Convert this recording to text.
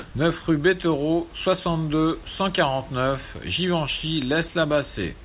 neuf rue Betterots, soixante-deux, cent quarante-neuf, Givenchy-lès-la-Bassée